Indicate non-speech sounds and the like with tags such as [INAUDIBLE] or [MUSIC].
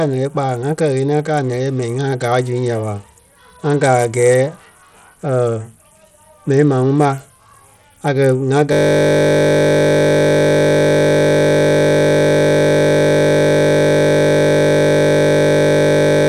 a ǹɛ́lɛɛ kpaa ŋa kɛ-ɣeniɛi gaa a nɛ́lɛɛ mɛni ŋai gáa zu nya ɓa ŋá gaa a gɛɛ [HESITATION] m̀ɛni maa ŋuŋ ɓa a kɛ̀ ŋá gaa